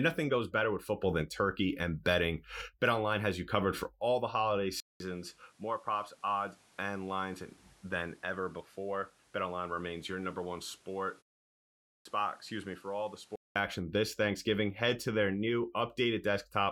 nothing goes better with football than turkey and betting. BetOnline has you covered for all the holiday seasons, more props, odds, and lines than ever before. BetOnline remains your number one sport, spot, excuse me, for all the sports action this Thanksgiving. Head to their new updated desktop